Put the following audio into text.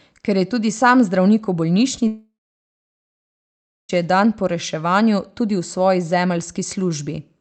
Ker je tudi sam zdravnik v bolnišnici, dan po reševanju tudi v svoji zemljski službi.